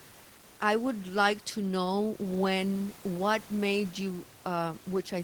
I would like to know when, what made you, uh, which I